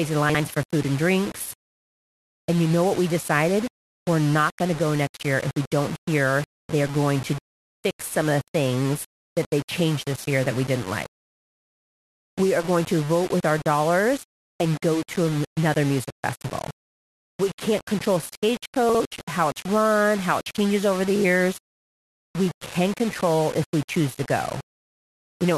lines for food and drinks. And you know what we decided? we're not going to go next year if we don't hear they're going to fix some of the things that they changed this year that we didn't like. We are going to vote with our dollars and go to another music festival. We can't control Stagecoach, how it's run, how it changes over the years. We can control if we choose to go. You know,